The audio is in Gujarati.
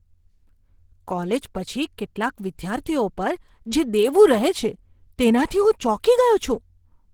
કોલેજ પછી કેટલાક વિદ્યાર્થીઓ પર જે દેવું રહે છે તેનાથી હું ચોંકી ગયો છું.